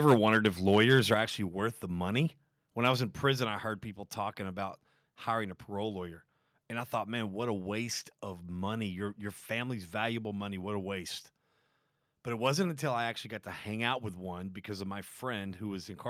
ever wondered if lawyers are actually worth the money? When I was in prison, I heard people talking about hiring a parole lawyer. And I thought, man, what a waste of money. Your, your family's valuable money. What a waste. But it wasn't until I actually got to hang out with one because of my friend who was